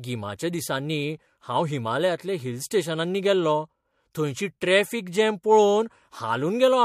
गिमाच्या दिसांनी हांव हिमालयांतल्या हिल स्टेशनांनी गेल्लो, थंयची ट्रॅफिक जॅम पळोवन हालून गेलों